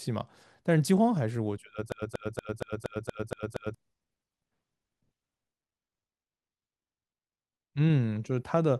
戏嘛。但是饥荒还是我觉得在嗯，就是它的